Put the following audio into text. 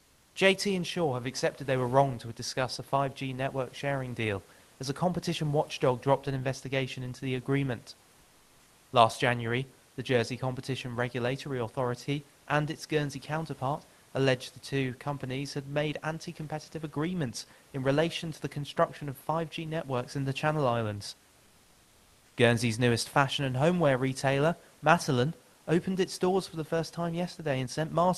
JT and Sure have accepted they were wrong to discuss a 5G network sharing deal as a competition watchdog dropped an investigation into the agreement. Last January, the Jersey Competition Regulatory Authority and its Guernsey counterpart alleged the two companies had made anti competitive agreements in relation to the construction of 5G networks in the Channel Islands. Guernsey's newest fashion and homeware retailer, Matalan, opened its doors for the first time yesterday in St.